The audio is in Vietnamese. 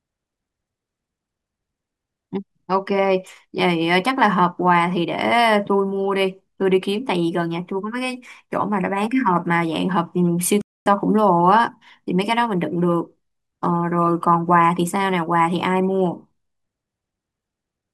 Ừ, Ok, vậy ờ, chắc là hộp quà thì để tôi mua đi, tôi đi kiếm tại vì gần nhà tôi có mấy cái chỗ mà đã bán cái hộp mà dạng hộp ừ, siêu to khổng lồ á thì mấy cái đó mình đựng được. Ờ, rồi còn quà thì sao nào, quà thì ai mua?